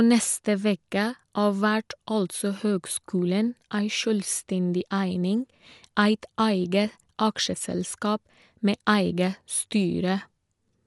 neste veke av vert altså høgskulen ei sjølvstendig eining, eit eige aksjeselskap med eige styre.